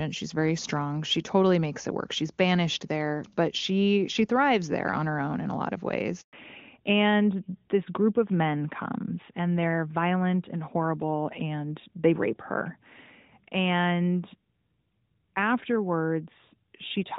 She's very strong. She totally makes it work. She's banished there, but she she thrives there on her own in a lot of ways. And this group of men comes, and they're violent and horrible, and they rape her. And afterwards, she